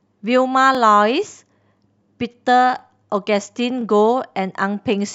Vilma Laus Peter Augustine Goh and Ang Peng